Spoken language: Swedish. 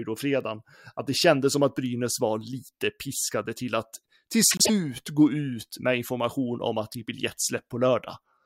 ju då fredagen, att det kändes som att Brynäs var lite piskade till att till slut gå ut med information om att det typ är biljettsläpp på lördag.